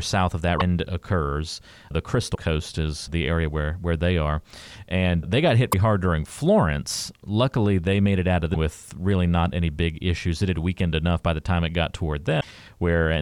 south of that, bend occurs. The Crystal Coast is the area where where they are, and they got hit hard during Florence. Luckily, they made it out of with really not any big issues. It had weakened enough by the time it got toward them, where and